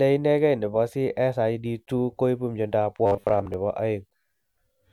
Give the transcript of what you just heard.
ne inekei nepo cisd2 koipu miondo ap wolfram nepo aeng